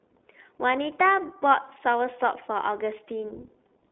Wanita bought soursop for Augustine